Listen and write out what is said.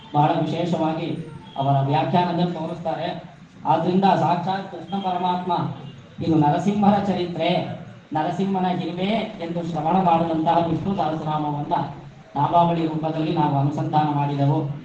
ಬಹಳ ವಿಶೇಷವಾಗಿ ಅವರ ವ್ಯಾಖ್ಯಾನದಲ್ಲಿ ತೋರಿಸ್ತಾರೆ ಆದ್ದರಿಂದ ಸಾಕ್ಷಾತ್ ಕೃಷ್ಣ ಪರಮಾತ್ಮ ಇದು ನರಸಿಂಹರ ಚರಿತ್ರೆ ನರಸಿಂಹನ ಹಿರಿಮೆ ಎಂದು ಶ್ರವಣ ಮಾಡದಂತಹ ವಿಷ್ಣು ಸಹಸ್ರನಾಮವನ್ನು ನಾಮಾವಳಿ ರೂಪದಲ್ಲಿ ನಾವು ಅನುಸಂಧಾನ ಮಾಡಿದೆವು